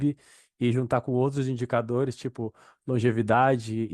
e juntar com outros indicadores, tipo longevidade